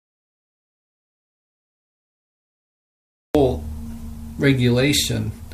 volt volt regulation.